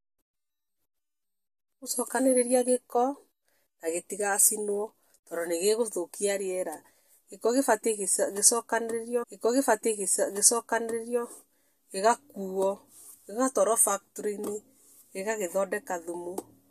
Gũcokanĩrĩria gĩko na gĩtigacinwo, tondũ nĩgĩgũthũkia rĩera. Gĩko gĩbatiĩ gĩcokanĩrĩrio gĩgakuo gĩgatwarwo [cs factory inĩ gĩgagĩthondeka thumu